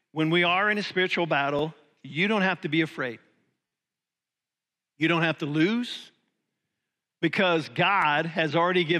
when we are in a spiritual battle, you don't have to be afraid. You don't have to lose because God has already given